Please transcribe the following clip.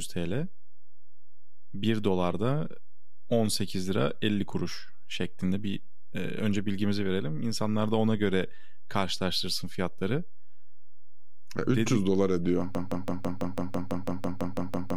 TL. 1 dolarda 18 lira 50 kuruş şeklinde bir e, önce bilgimizi verelim. İnsanlar da ona göre karşılaştırsın fiyatları. 300 e, Dedi... dolar ediyor